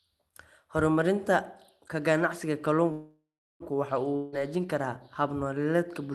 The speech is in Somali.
Horumarinta ka ganacsiga kalluunka waxa uu wanaajin karaa hab-nololeedka